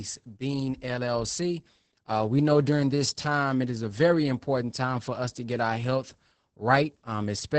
Bean LLC. Uh, we know during this time it is a very important time for us to get our health right, um, especially